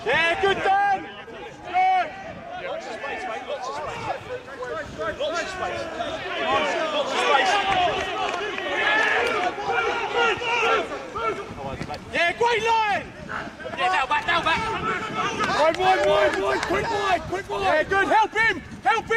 good Dan! Yeah. Lots of space, mate. Lots of space. Lots of space. Lots of space. Yeah, great line! Yeah, now back, now back. Wide, wide, wide, quick wide, quick wide. Yeah, good, help him, help